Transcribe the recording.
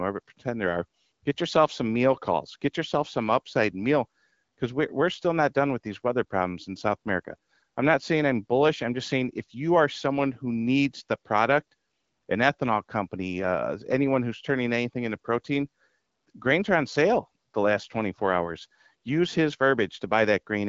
but pretend there are. Get yourself some meal calls. Get yourself some upside meal because we're, we're still not done with these weather problems in South America. I'm not saying I'm bullish. I'm just saying if you are someone who needs the product, an ethanol company, uh, anyone who's turning anything into protein, grains are on sale the last 24 hours. Use his verbiage to buy that grain